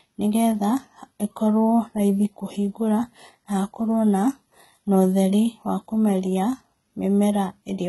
nĩgetha ĩkorwo raithi kũhingũra, na hakorwo na ũtheri wa kũmeria mĩmera irĩa